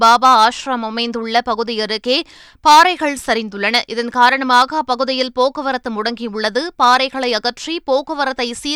பாபா ஆஷ்ரம் அமைந்துள்ள பகுதி அருகே பாறைகள் சரிந்துள்ளன இதன் காரணமாக அப்பகுதியில் போக்குவரத்து முடங்கியுள்ளது பாறைகளை அகற்றி போக்குவரத்தை சீர்